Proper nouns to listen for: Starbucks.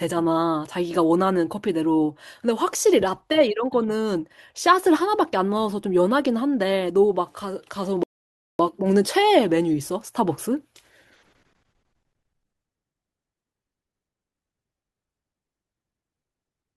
되잖아 자기가 원하는 커피대로 근데 확실히 라떼 이런 거는 샷을 하나밖에 안 넣어서 좀 연하긴 한데 너 막 가, 가서 막 먹는 최애 메뉴 있어? 스타벅스?